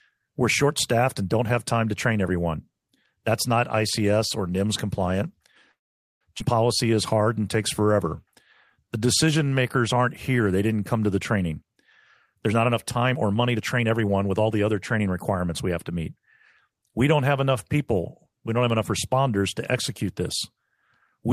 We're short staffed and don't have time to train everyone. That's not ICS or NIMS compliant. policy is hard and takes forever. The decision makers aren't here. They didn't come to the training. There's not enough time or money to train everyone with all the other training requirements we have to meet. We don't have enough people. We don't have enough responders to execute this. We